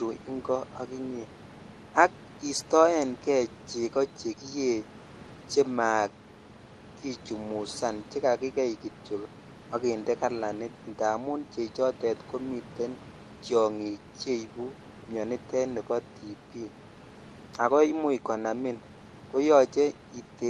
iruu ingo ak inyee ak istoengee chego chekiyee chamagichumusaan chegagigei kityo ak kinde kalaniit taamuun chechoteet komiten tyongiik cheibu myonitet nebo tuberculosis agoi imuuch konamiin ko yoche